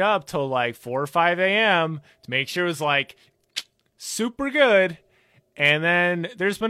up till like 4 or 5 a.m. to make sure it was like super good. And then there's been